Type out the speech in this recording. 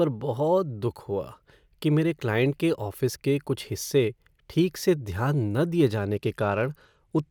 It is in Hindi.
पर बहुत दुख हुआ कि मेरे क्लाइंट के ऑफ़िस के कुछ हिस्से ठीक से ध्यान न दिये जाने के कारण उतने